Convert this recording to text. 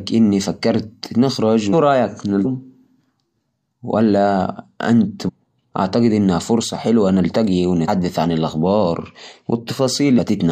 إني قررت أطلع نتغدى اليوم، وقت. نتقابل في المطعم اللي نحبه عند الساعة خلك على بالي، وعلمني إذا